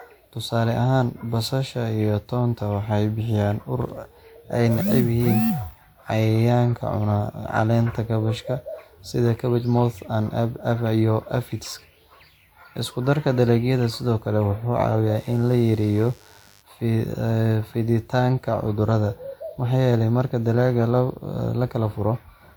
Tusaale ahaan, basasha iyo toonta waxay bixiyaan ur ay neceb yihiin cayayaanka cuna caleenta kaabashka, sida cabbage moth iyo aphids. Isku-darka dalagyadu sidoo kale wuxuu caawiyaa in la yareeyo fiditaanka cudurrada maxaa yeelay marka dalagga la kala furo,